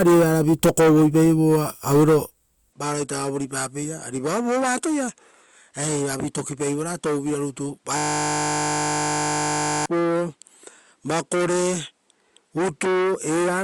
ari evara vi tokovoipaivoi; ari vao vova atoia, ari eva vi tokipaivora touvira rutu, vaita opoo, vakore uutu, eva